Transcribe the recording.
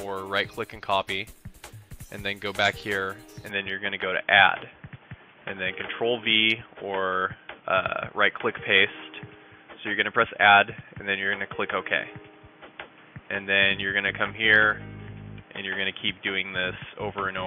or right click and copy, and then go back here and then you're going to go to add and then control V or uh, right click paste so you're going to press add and then you're going to click OK and then you're going to come here and you're going to keep doing this over and